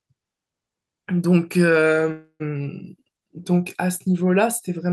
Donc, euh, donc à ce niveau-là, c'était vraiment